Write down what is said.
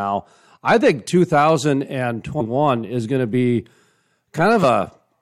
now. I think 2021 is going to be kind of a